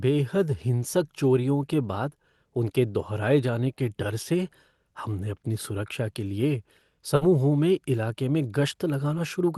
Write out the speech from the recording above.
बेहद हिंसक चोरियों के बाद उनके दोहराए जाने के डर से हमने अपनी सुरक्षा के लिए समूहों में इलाके में गश्त लगाना शुरू